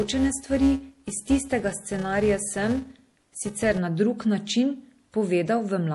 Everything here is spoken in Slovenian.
Določene stvari iz tistega scenarija sem, sicer na drug način, povedal v